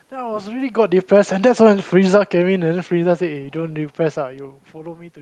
then I was really got depress that's when Friza came in man then Friza said eh don't depress ah you follow me to